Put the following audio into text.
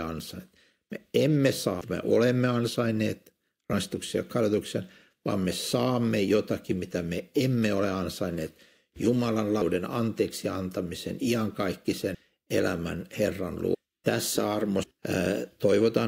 ansainneet me emme saa, me olemme ansainneet rangaistuksia ja kadotuksen, vaan me saamme jotakin, mitä me emme ole ansainneet. Jumalan lapseuden, anteeksi antamisen, iankaikkisen elämän Herran luona. Tässä armossa toivotan